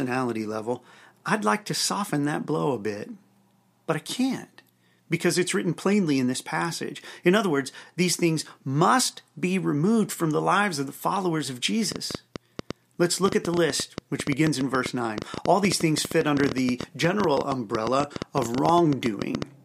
personality level, I'd like to soften that blow a bit, but I can't because it's written plainly in this passage. In other words, these things must be removed from the lives of the followers of Jesus. Let's look at the list, which begins in verse 9. All these things fit under the general umbrella of wrongdoing,